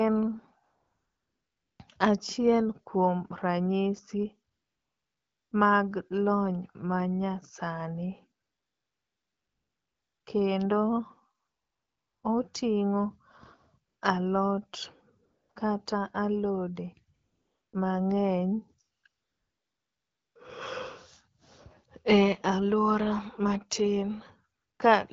en achiel kuom ranyisi mag lony manya sani. Kendo oting'o alot kata alode mang'eny e aluora matin